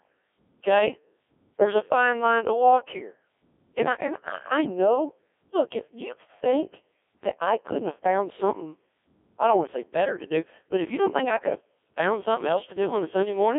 Okay? There's a fine line to walk here. And I, and I know, look, if you think that I couldn't have found something, I don't want to say better to do, but if you don't think I could have found something else to do on a Sunday morning,